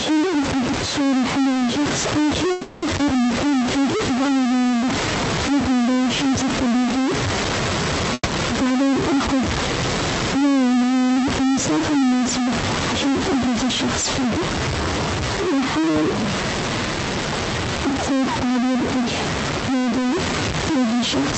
عشان التقط صورة حلوة لشخص اول شيء اختار مكان فيه اضاءة جيدة مثل ضوء الشمس الطبيعي، بعدين اخذ زاوية معينة و مسافة مناسبة عشان ابرز الشخص فيها، واحاول تعابير وجه جبدة- وجه الشخص